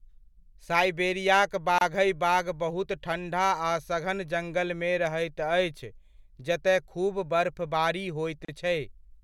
साइबेरियाक बाघइ बाघ बहुत ठंढ़ा आ सघन जंगलमे रहैत अछि जतय खूब बर्फ़बारि होइत छै।